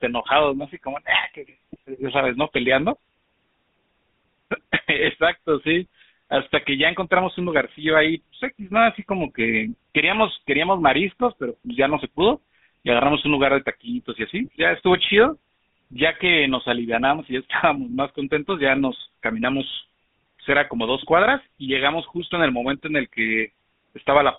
enojados, ¿no? Así como, "Ah, que-", ya sabes, ¿no? Peleando. Exacto, sí. Hasta que ya encontramos un lugarcillo ahí, pues X, nada, así como que queríamos, queríamos mariscos, pero pues ya no se pudo. Y agarramos un lugar de taquitos y así. Ya estuvo chido. Ya que nos alivianamos y ya estábamos más contentos, ya nos caminamos, pues era como dos cuadras y llegamos justo en el momento en el que estaba la